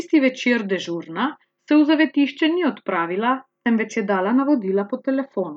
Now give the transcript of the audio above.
tisti večer dežurna, se v zavetišče ni odpravila, temveč je dala navodila po telefonu.